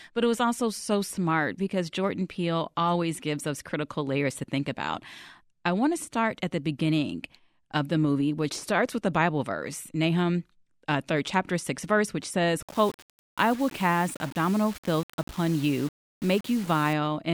But it was also so smart because Jordan Peele always gives us critical layers to think about. I want to start at the beginning of the movie, which starts with a Bible verse, Nahum uh, third chapter six verse, which says, "quote I will cast abdominal filth upon you, make you vile, and